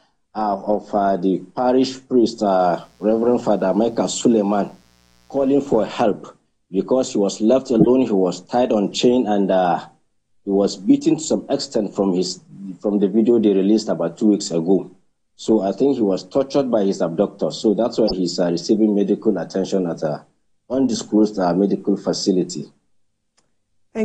uh, of uh, the parish priest, uh, Reverend Father Michael Suleiman, calling for help because he was left alone, he was tied on chain, and uh, he was beaten to some extent from, his, from the video they released about two weeks ago. So I think he was tortured by his abductors. So that's why he's receiving medical attention at a undisclosed medical facility.